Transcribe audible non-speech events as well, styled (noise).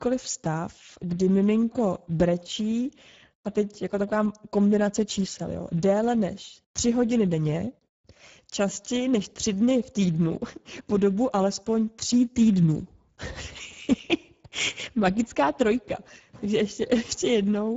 stav, kdy miminko brečí, a teď jako taková kombinace čísel, jo, déle než tři hodiny denně, častěji než tři dny v týdnu, (laughs) po dobu alespoň tří týdnů. (laughs) (laughs) Magická trojka. Takže ještě, (laughs) ještě jednou,